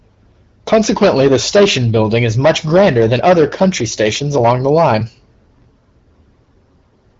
Consequently, the station building is much grander than other country stations along the line.